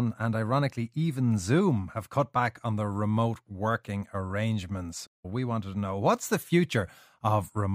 and ironically, even Zoom have cut back on their remote working arrangements. So we wanted to know what's the future of remote